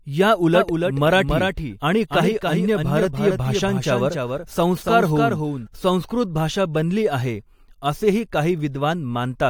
याउलट मराठी आणि काही अन्य भारतीय भाषांच्यावर संस्कार होऊन संस्कृत भाषा बनलीआहेअसेही काही विद्वान मानतात.